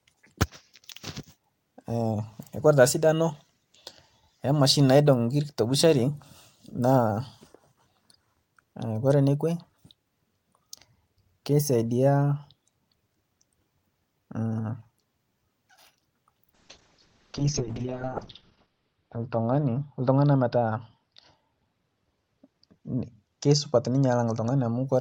Kore taa sidano emashini naidon' nkirik tebushari, naa koree nekwe keisaidiyaa ,keisaidiya iltungani, ltungana metaa kesupata ninye alang iltungani amu kore